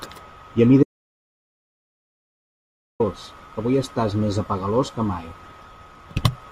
I a mi apegalós, que avui estàs més apegalós que mai.